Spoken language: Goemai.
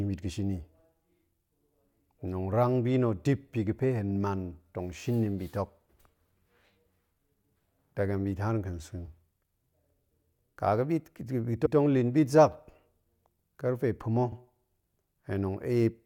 nɓit ga̱ shini, ntong rang bi na̱, dip bi ga̱ fe hen man tong shin ni nɓit hok, daga nɓit har nkansa̱a̱n. ƙa ga̱ ɓit, ga̱ tong lin ɓit zak, karfe pa̱ma̱ hen tong eep